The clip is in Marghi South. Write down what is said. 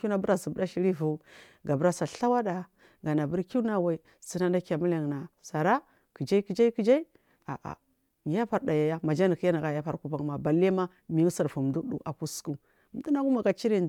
kiunana bura zubuda ashilivu burasa thawada gana buri kiuna wai sunana kiya muliyan nara kijal kijal ah ah yafarda yaya nagu ayafarin ma balima mingu sunfumdu udu aku sukura mdunagum